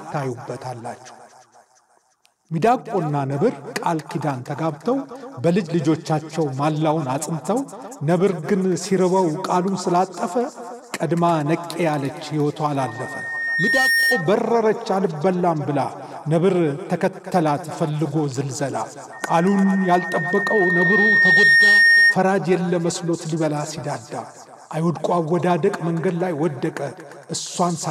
ታዩበታላችሁ። ሚዳቆና ነብር ቃል ኪዳን ተጋብተው በልጅ ልጆቻቸው ማላውን አጽንተው ነብር ግን ሲርበው ቃሉን ስላጠፈ ቀድማ ነቄ ያለች ሕይወቷ አላለፈ። ሚዳቆ በረረች አልበላም ብላ ነብር ተከተላት ፈልጎ ዝልዘላ ቃሉን ያልጠበቀው ነብሩ ተጎዳ ፈራጅ የለ መስሎት ሊበላ ሲዳዳ አይወድቆ አወዳደቅ መንገድ ላይ ወደቀ እሷን